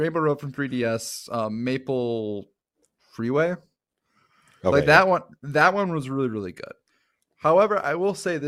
Rainbow Road from 3DS, um, Maple Freeway. Okay, like that yeah. one, that one was really really good. However, I will say